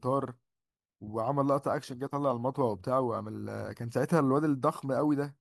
وعمل لقطه اكشن جه طلع المطوه وبتاع وعمل آه، كان ساعتها الواد الضخم قوي ده